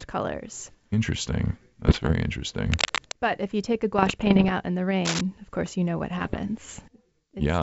colors. Interesting. That's very interesting. But if you take a gouache painting out in the rain, of course, you know what happens. It's yeah,